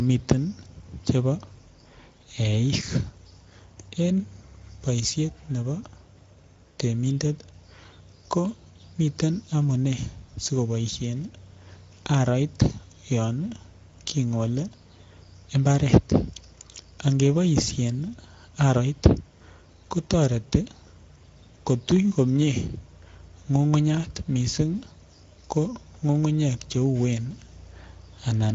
komiten cgepo eiik. En poishet nepo temindet komiten amune sikopoisheen aaroit yan king'ole mbaret. Angepaishen aroit kotareti kotuch komye ng'ung'unyat missing' ko ng'ung'unyek che uen anan